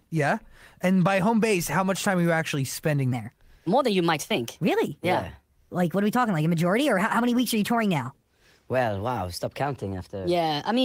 yeah, and by home base, how much time are you actually spending there? More than you might think. Really? Yeah. Like, what are we talking? Like a majority, or how, how many weeks are you touring now? Well, wow. Stop counting after. Yeah, I mean, it's